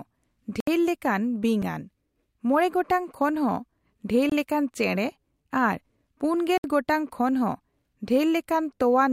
ᱰᱷᱮᱨ ᱞᱮᱠᱟᱱ ᱵᱤᱧᱟᱱ, ᱢᱚᱲᱮ ᱜᱚᱴᱟᱝ ᱠᱷᱚᱱ ᱦᱚᱸ ᱰᱷᱮᱨ ᱞᱮᱠᱟᱱ ᱪᱮᱬᱮ ᱟᱨ ᱯᱩᱱ ᱜᱮᱞ ᱜᱚᱴᱟᱝ ᱠᱷᱚᱱ ᱦᱚᱸ ᱰᱷᱮᱨ ᱞᱮᱠᱟᱱ ᱛᱚᱣᱟ